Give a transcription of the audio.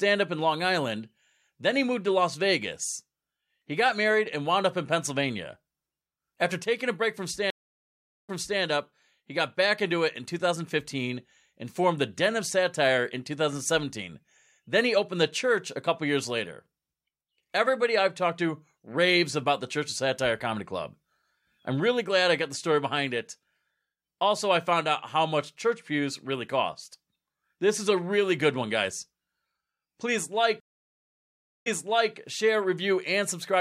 stand up in Long Island, then he moved to Las Vegas. He got married and wound up in Pennsylvania. After taking a break from stand up, he got back into it in 2015 and formed the Den of Satire in 2017. Then he opened the church a couple years later. Everybody I've talked to raves about the Church of Satire Comedy Club. I'm really glad I got the story behind it. Also, I found out how much church pews really cost. This is a really good one, guys. Please like, share, review, and subscribe